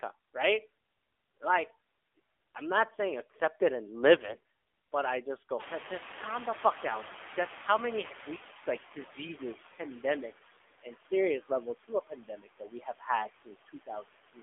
right? Like, I'm not saying accept it and live it, but I just go, just calm the fuck down. That's how many weeks, like diseases, pandemic, and serious level to a pandemic that we have had since 2003.